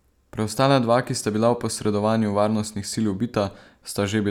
Preostala dva, ki sta bila v posredovanju varnostnih sil ubita, sta že